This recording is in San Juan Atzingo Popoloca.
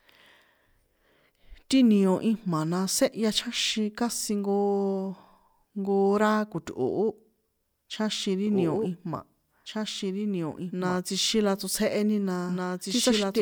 ti nio ijma̱ séhya chjáxin kasi nko- o, nko- o hora ko̱tꞌo̱ ó, chjáxin ri nio ijma̱, na tsjixin la tsotsjeheni na, ti tsáxitehya